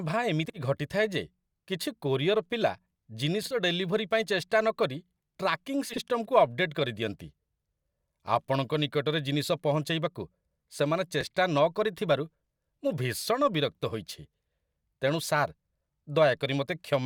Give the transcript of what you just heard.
ଭାଁ ଏମିତି ଘଟିଥାଏ ଯେ କିଛି କୋରିଅର ପିଲା ଜିନିଷ ଡେଲିଭରି ପାଇଁ ଚେଷ୍ଟା ନକରି ଟ୍ରାକିଂ ସିଷ୍ଟମକୁ ଅପଡେଟ୍ କରିଦିଅନ୍ତି। ଆପଣଙ୍କ ନିକଟରେ ଜିନିଷ ପହଞ୍ଚେଇବାକୁ ସେମାନେ ଚେଷ୍ଟା ନ କରିଥିବାରୁ ମୁଁ ଭୀଷଣ ବିରକ୍ତ ହୋଇଛି, ତେଣୁ, ସାର୍, ଦୟାକରି ମୋତେ କ୍ଷମା